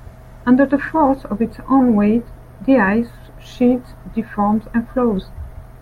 Under the force of its own weight, the ice sheet deforms and flows.